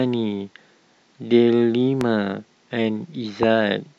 Delima and Izzat